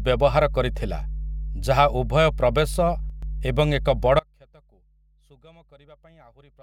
ବ୍ୟବହାର କରିଥିଲା ଯାହା ଉଭୟ ପ୍ରବେଶ ଏବଂ ଏକ ବଡ଼